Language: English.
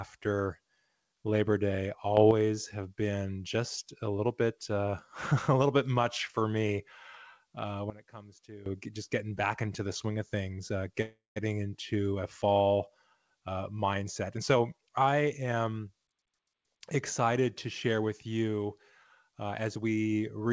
after Labor Day always have been just a little bit uh, a little bit much for me uh, when it comes to just getting back into the swing of things, uh, getting into a fall uh, mindset, and so I am excited to share with you uh, as we